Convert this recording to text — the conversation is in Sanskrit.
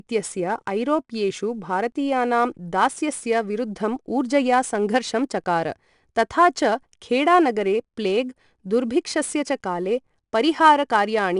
इत्यस्य, ऐरोप्येषु भारतीयानां दास्यस्य, विरुद्धं ऊर्जया सङ्घर्षं चकार, तथा च खेडानगरे प्लेग्, दुर्भिक्षस्य च काले परिहार कार्याणि